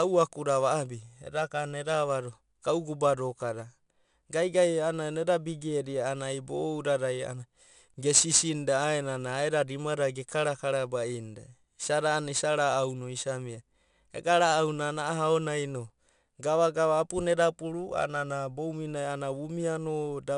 aku va’abi